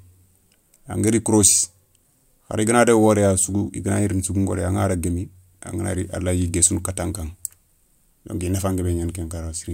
angadi korossi hari gana daga wooré ya su, i gana gni rini sougou ngooré angana daga guémlya an ga na ri su a layi guéssounou katan ka. Donc i nafa nguébé ñaani ken kaara sirin